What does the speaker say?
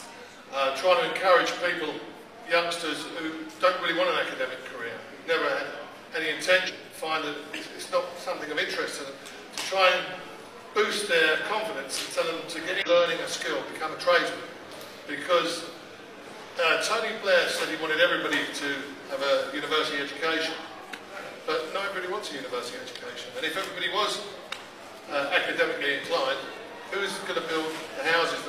uh, trying to encourage people, youngsters who don't really want an academic career, never had any intention, find that it's not something of interest to them, to try and boost their confidence and tell them to get learning a skill, become a tradesman. Because uh, Tony Blair said he wanted everybody to have a university education, but not everybody wants a university education. And if everybody was uh, academically inclined, who's going to build the houses